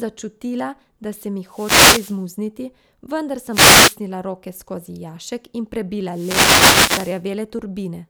začutila, da se mi hočejo izmuzniti, vendar sem potisnila roke skozi jašek in prebila letve zarjavele turbine.